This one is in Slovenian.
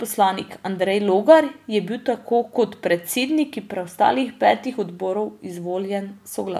veleposlanik Andrej Logar je bil tako kot predsedniki preostalih petih odborov izvoljen